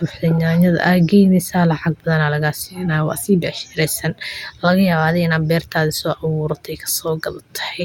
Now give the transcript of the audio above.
buhdo yanyanda aa geyneysa lacag badan aa laga siina waa si becshareysan laga yaaba adhi ina beertadha so abuurate so gaadate